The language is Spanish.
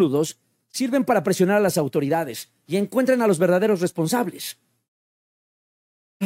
crudos, sirven para presionar a las autoridades y encuentren a los verdaderos responsables.